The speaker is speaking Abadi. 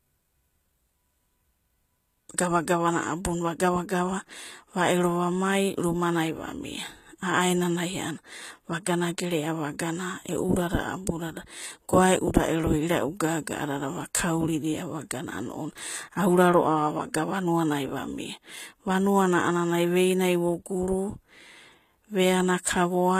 gava'gavana abunana va'gavagava, vaero va'mai rumanai va'mia a'aenanai va'ganagerea vagana e'u urada abudada, goaeuda ira'u gaga a'adada va'kauridia va'gana ana ounanai, aura roava vagana vanuanai va'mia vanuano a'anana vei'nai vo'gu'ru veana ka